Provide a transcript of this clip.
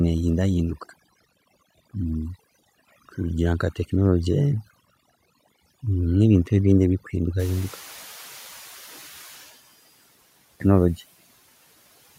nehindahinduka, kurugiirira nka technology nebintu bindi ebiri kuhinduka, technology